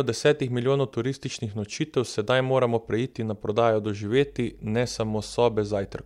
desetih milijonov turističnih nočitev, sedaj moramo preiti na prodajo doživetij, ne samo sobe z zajtrkom.